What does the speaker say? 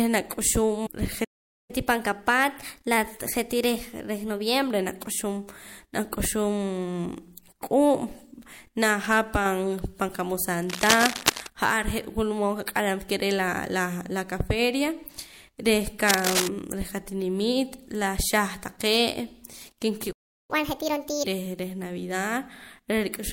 reh nak'uxum je'tii reh pan qapaat laa je'tii reh reh noviembre nak'uxum nak'uxum k'uub' naja pan pan kamusaan ta ja'ar je' wulmood qak'aram pa ke re' la la qaferia reh ka qatinimiit la xaj taqee' ke nkib'an je'tii ro'ntii reh reh navidad reh